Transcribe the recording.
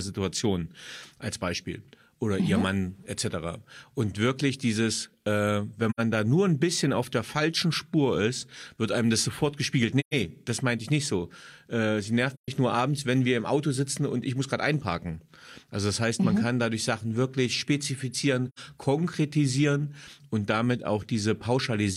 Situation als Beispiel oder mhm. ihr Mann etc. Und wirklich dieses, äh, wenn man da nur ein bisschen auf der falschen Spur ist, wird einem das sofort gespiegelt. Nee, nee, das meinte ich nicht so. Äh, sie nervt mich nur abends, wenn wir im Auto sitzen und ich muss gerade einparken. Also das heißt, man mhm. kann dadurch Sachen wirklich spezifizieren, konkretisieren und damit auch diese Pauschalisierung